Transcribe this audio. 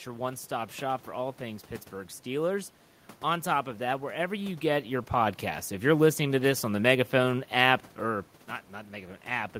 your one stop shop for all things Pittsburgh Steelers. On top of that, wherever you get your podcast, if you're listening to this on the Megaphone app, or not, not the Megaphone app,